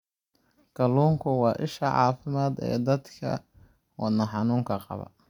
Kalluunku waa isha caafimaad ee dadka wadne xanuunka qaba.